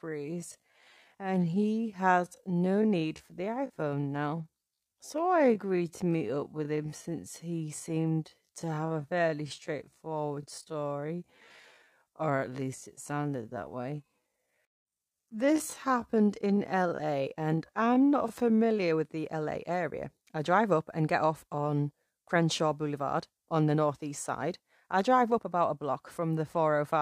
Blackberries and he has no need for the iPhone now. So I agreed to meet up with him since he seemed to have a fairly straightforward story, or at least it sounded that way. This happened in LA, and I'm not familiar with the LA area. I drive up and get off on Crenshaw Boulevard on the northeast side. I drive up about a block from the 405